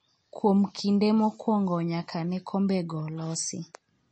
kuom kinde mokwongo nyaka ne kombego losi